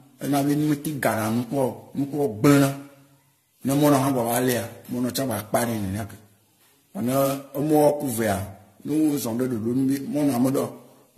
Ena be mí me te ga na nukua wó oo. Nukua wó gble na. Ne mɔnɔ hã gba va lea, mɔnɔ tsã gba kpa nɛ nenea ke. Ne ema wó ku vea, ne wó zɔ̃ ɖe ɖoɖo nu ye mɔnɔa me ɖɔ o,